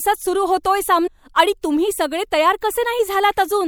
तासात सुरु होतोय सामना. आणि तुम्ही सगळे तयार कसे नाही झालात अजून?